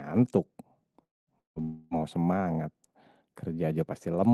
ngantuk. Boro-boro mau semangat, kerja aja pasti lemes.